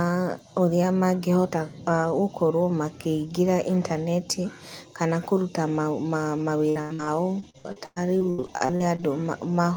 ũrĩa mangĩhota gũkorwo makĩingĩra intaneti, kana kũruta mawĩra mao. Ta rĩu arĩa andu